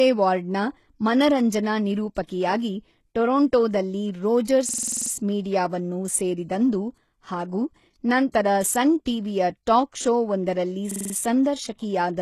ಬೂಲೆವಾರ್ಡ್‌ನ ಮನರಂಜನಾ ನಿರೂಪಕಿಯಾಗಿ ಟೊರೊಂಟೊದಲ್ಲಿ ರೋಜರ್ಸ್ ಮೀಡಿಯಾವನ್ನು ಸೇರಿದಂದು ಹಾಗೂ ನಂತರ ಸನ್ ಟಿವಿಯ ಟಾಕ್ ಷೋ ಒಂದರಲ್ಲಿ ಸಂದರ್ಶಕಿಯಾದಂದು